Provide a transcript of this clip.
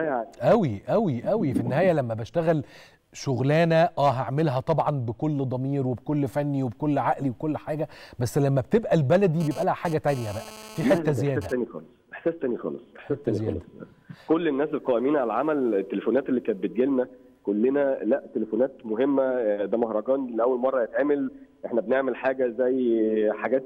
يعني قوي قوي قوي في النهايه لما بشتغل شغلانه اه هعملها طبعا بكل ضمير وبكل فني وبكل عقلي وبكل حاجه بس لما بتبقى البلدي بيبقى لها حاجه تانية بقى في حته زياده احساس تاني خالص احساس تاني خالص احساس تاني زيادة. خالص كل الناس القائمين على العمل التليفونات اللي كانت بتجي لنا كلنا لا تليفونات مهمه آه، ده مهرجان لاول مره يتعمل احنا بنعمل حاجه زي حاجات